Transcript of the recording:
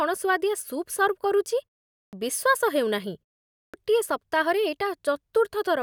ଅଣସୁଆଦିଆ soup serve କରୁଛି, ବିଶ୍ଵାସ ହେଉନାହିଁ। ଗୋଟିଏ ସପ୍ତାହରେ ଏଇଟା ଚତୁର୍ଥ ଥର